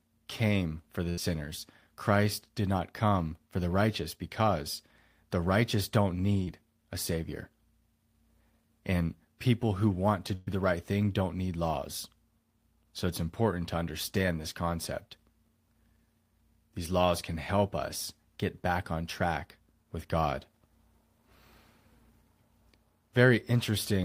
came for the sinners. Christ did not come for the righteous because the righteous don't need a savior. And people who want to do the right thing don't need laws. So it's important to understand this concept. These laws can help us get back on track with God. Very interesting